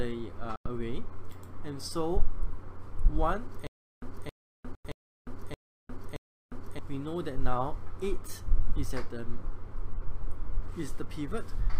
the uh, array and so 1 we know that now 8 is at the is the pivot